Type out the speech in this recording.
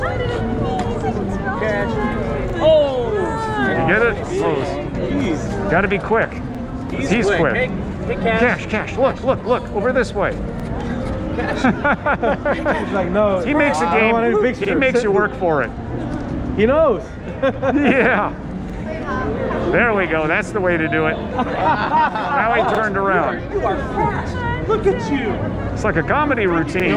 What an amazing dog. Cash. Oh you get it? Close. Gotta be quick. He's, He's quick. quick. Hey, hey, cash. cash, cash, look, look, look, over this way. like, no, he makes a game. He makes you work for it. He knows. yeah. There we go. That's the way to do it. now he turned around. You are, fast. Look at you. It's like a comedy routine